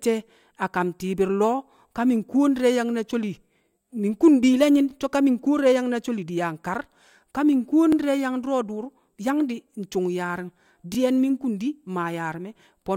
me̱cce̱ a kam ti̱i̱bi̱r lo̱o̱ ka mi̱ nkuwo ndi̱re̱ yang na sholi, mi̱ nkun bi̱i̱le̱yi̱n so̱ ka mi̱ nkuwo di̱re̱ na sholi di̱ nyaa nkar. Ko ndi̱re̱ du̱ro̱ du̱u̱r yang di̱, nsu̱ng nyaari̱ng. Di̱ye̱n mi̱ nkun di̱, mmaa yaaramẹ,